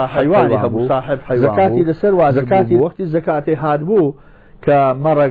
حیوانی هەبوو ساحب حیوان بوو زکاتی لەسەر واجب بوو بوو وەختی زکاتی هاات بوو کە